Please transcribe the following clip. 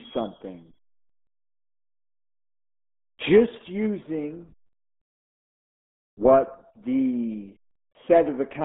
something. Just using what the sedevacantists